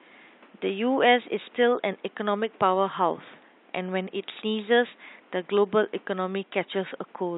the U S is still an economic power house and when it sneezes the global economy catches a cold